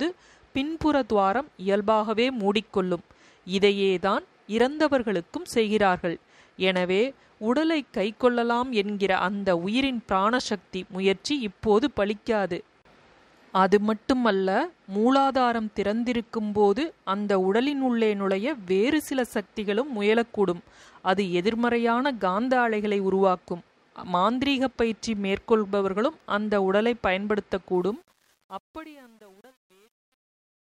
பின்புற துவாரம் இயல்பாகவே மூடிக்கொள்ளும் இதையே தான் இறந்தவர்களுக்கும் செய்கிறார்கள் எனவே உடலை கை கொள்ளலாம் என்கிற அந்த உயிரின் பிராணசக்தி முயற்சி இப்போது பலிக்காது அது மட்டுமல்ல மூலாதாரம் திறந்திருக்கும் போது அந்த உடலின் உள்ளே நுழைய வேறு சில சக்திகளும் முயலக்கூடும் அது எதிர்மறையான காந்த அலைகளை உருவாக்கும் மாந்திரீக பயிற்சி மேற்கொள்பவர்களும் அந்த உடலை பயன்படுத்தக்கூடும் அப்படி அந்த உடல் வேறு விதத்தில்